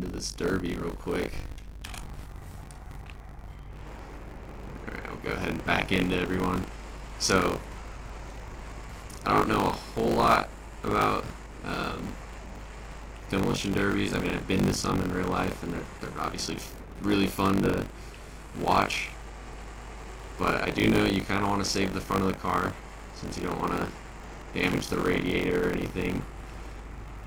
this derby real quick. Alright, we'll go ahead and back into everyone. So, I don't know a whole lot about um, demolition derbies. I mean, I've been to some in real life, and they're, they're obviously really fun to watch. But I do know you kind of want to save the front of the car since you don't want to damage the radiator or anything